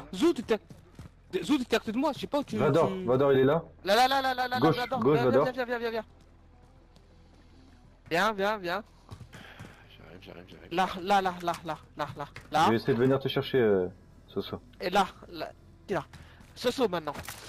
Zout, t'es... zou, t'es à côté de moi, je sais pas où tu... Vador, Vador, il est là Là, là, là, là, là, là, gauche, là, gauche, Vador. Viens, viens, viens, viens, viens. Viens, viens, viens. J'arrive, j'arrive, j'arrive. Là, là, là, là, là, là, là, là. Je vais essayer de venir te chercher, euh, ce soir. Et là, là, t'es là. Soso maintenant.